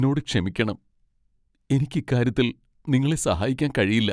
എന്നോട് ക്ഷമിക്കണം! എനിക്ക് ഇക്കാര്യത്തിൽ നിങ്ങളെ സഹായിക്കാൻ കഴിയില്ല.